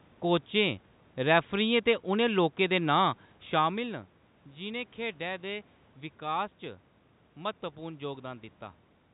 कोचें, रेफरियें ते उ'नें लोकें दे नांऽ शामल न जि'नें खेढै दे विकास च म्हत्तवपूर्ण जोगदान दित्ता।